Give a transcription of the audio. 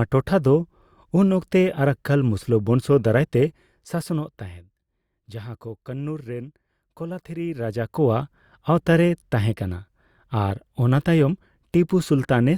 ᱴᱚᱴᱷᱟ ᱫᱚ ᱩᱱ ᱚᱠᱛᱮ ᱟᱨᱟᱠᱠᱟᱞ ᱢᱩᱥᱞᱟᱹ ᱵᱚᱝᱥᱚ ᱫᱟᱨᱟᱭᱛᱮ ᱥᱟᱥᱚᱱᱚᱜ ᱛᱟᱦᱮᱸᱫ, ᱡᱟᱦᱟᱸᱭ ᱠᱚ ᱠᱟᱱᱱᱩᱨ ᱨᱮᱱ ᱠᱳᱞᱟᱛᱷᱤᱨᱤ ᱨᱟᱡᱟ ᱠᱚᱣᱟᱜ ᱟᱣᱛᱟᱨᱮ ᱛᱟᱦᱮᱸᱠᱟᱱᱟ ᱟᱨ ᱚᱱᱟ ᱛᱟᱭᱚᱢ ᱴᱤᱯᱩ ᱥᱩᱞᱛᱟᱱ ᱮ